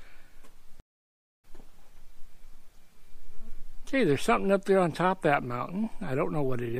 Gee, there's something up there on top that mountain. I don't know what it